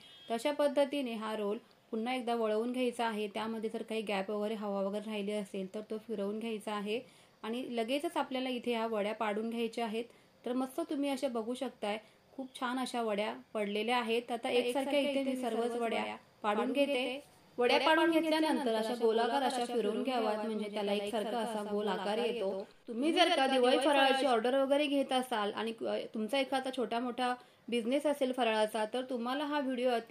तशा पद्धतीने हा रोल पुन्हा एकदा वळवून घ्यायचा आहे त्यामध्ये जर काही गॅप वगैरे हवा वगैरे राहिली असेल तर तो फिरवून घ्यायचा आहे आणि लगेचच आपल्याला इथे ह्या वड्या पाडून घ्यायच्या आहेत तर मस्त तुम्ही असे बघू शकताय खूप छान अशा वड्या पडलेल्या आहेत आता एकसारख्या इथे मी सर्वच वड्या पाडून घेते वड्या पाडून घेतल्यानंतर अशा गोलाकार अशा फिरवून घ्याव्यात म्हणजे त्याला एकसारखा असा गोल आकार येतो तुम्ही जर का दिवाळी फराळाची ऑर्डर वगैरे घेत असाल आणि तुमचा एखादा छोटा मोठा बिझनेस असेल फराळाचा तर तुम्हाला हा व्हिडिओ अतिशय